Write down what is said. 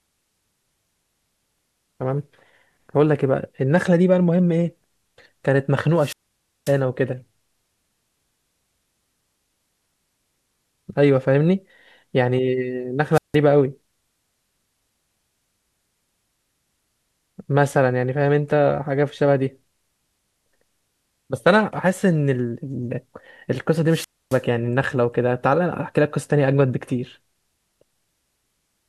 تمام بقول لك ايه بقى النخله دي بقى المهم ايه كانت مخنوقه وكده ايوه فاهمني يعني نخله غريبه قوي مثلا يعني فاهم انت حاجه في الشبه دي بس انا احس ان ال... ال- القصه دي يعني النخله وكده تعالى احكي لك قصه تانية اجمد بكتير